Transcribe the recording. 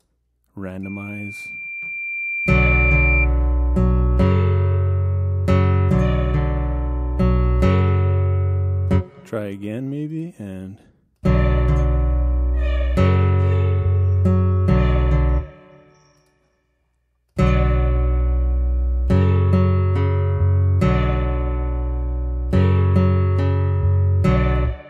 Randomize. Try again maybe and